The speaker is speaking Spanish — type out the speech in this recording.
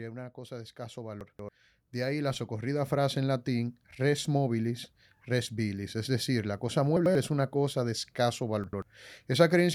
era una cosa de escaso valor. De ahí la socorrida frase en latín, res mobilis, res es decir, la cosa mueble es una cosa de escaso valor. Esa creencia